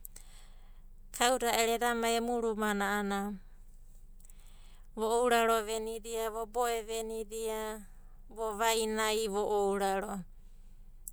Kauda ero edamai emu rumana a'ana vo ouraro venidia, vo boe venidia, vo vainai, vo ouraro